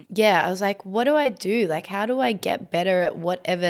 yeah, I was like, what do I do? Like, how do I get better at whatever